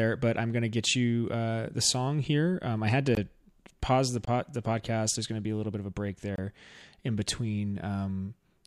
there, but I'm gonna get you uh, the song here. Um, I had to pause the pot the podcast. There's gonna be a little bit of a break there in between. Um,